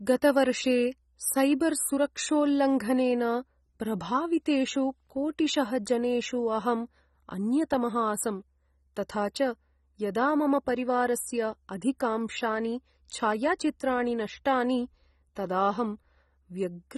गतवर्षे सैबर् सुरक्षोल्लङ्घनेन प्रभावितेषु कोटिशः जनेषु अहम् अन्यतमः आसं, तथा च यदा मम परिवारस्य अधिकांशानि छायाचित्राणि नष्टानि, तदाहं व्यग्रः